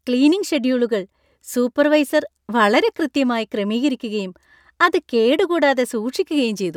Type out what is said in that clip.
Cleaning ഷെഡ്യൂളുകൾ supervisor വളരെ കൃത്യമായി ക്രമീകരിക്കുകയും അത് കേടുകൂടാതെ സൂക്ഷിക്കുകയും ചെയ്തു.